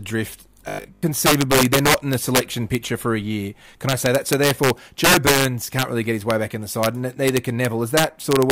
adrift uh, conceivably they're not in the selection picture for a year. Can I say that? So therefore, Joe Burns can't really get his way back in the side, and neither can Nevill. Is that sort of